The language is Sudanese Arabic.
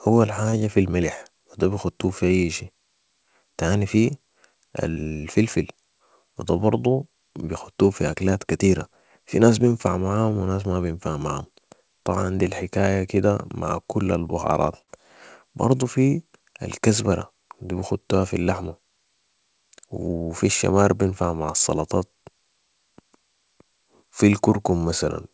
اول حاجة في الملح و ده بختو في اي شي و تاني في الفلفل و ده برضو بيختو في اكلات كتيرة في ناس بينفع معام و في ناس ما بينفع معام ، طبعاً دي الحكاية كدة مع كل البهارات ، برضو في الكزبرة دي بختوها في اللحمة و في الشمار بينفع مع السلطات ، في الكركم مثلاً